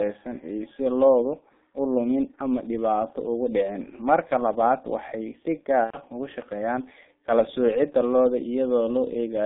saleysan si aysan lo'du u lumin ama dhibaato ugu dhicin. Marka labaad, waxay si gaar ah uga shaqeeyaan kala soocidda lo'da iyadoo loo eegayo